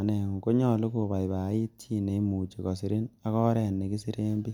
somanengung konyolu kobaibait chi neimuche kosirin ak oret nekisiren bik.